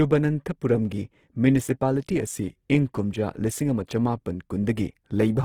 ꯊꯤꯔꯨꯕꯅꯟꯊꯥꯄꯨꯔꯝꯒꯤ municipality ꯑꯁꯤ ꯏꯪ ꯀꯨꯝꯖꯥ ꯂꯤꯁꯤꯡ ꯑꯃ ꯆꯃꯥꯄꯟ ꯀꯨꯟꯗꯒꯤ ꯂꯩꯕ